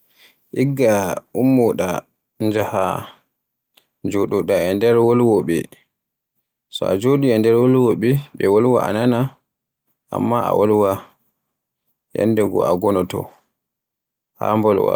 igga ummoɗa njaha joɗoɗa e nder wolwoɓe. So a joɗi e nder wolwoɓe e wolwa ɓe nana, amma a wolwa, yandego a gonoto haa bolwa